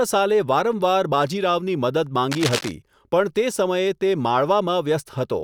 છત્રસાલે વારંવાર બાજીરાવની મદદ માંગી હતી, પણ તે સમયે તે માળવામાં વ્યસ્ત હતો.